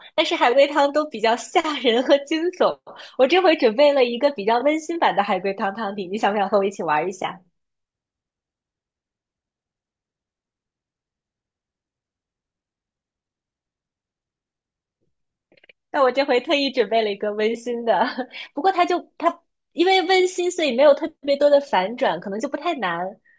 但是海龟汤都比较吓人和惊悚，我这回准备了一个比较温馨版的海龟汤汤底，你想不想和我一起玩一下？那我这回特意准备了一个温馨的，不过它就它因为温馨，所以没有特别多的反转，可能就不太难。